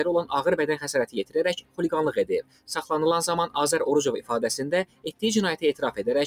olan ağır bədən xəsarəti yetirərək xuliqanlıq edib. Saxlanılan zaman Azər Orucov ifadəsində etdiyi cinayətə etiraf edərək